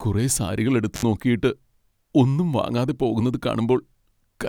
കുറെ സാരികൾ എടുത്തുനോക്കിയിട്ട് ഒന്നും വാങ്ങാതെ പോകുന്നത് കാണുമ്പോൾ